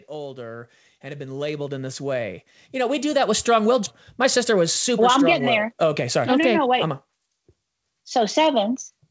older and have been labeled in this way? You know, we do that with strong-willed My sister was super. Well, I'm getting there. Oh, okay, sorry. No, okay. no, no, wait. A- so sevens